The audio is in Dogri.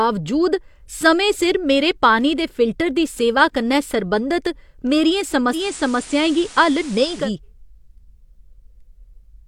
बावजूद समें सिर मेरे पानी दे फिल्टर दी सेवा कन्नै सरबंधत मेरियें समस्याएं गी हल नेईं करा 'रदी ही।